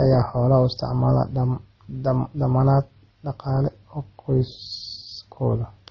ayaa xoolaha u isticmaala dammaanad dhaqaale oo qoysaskooda.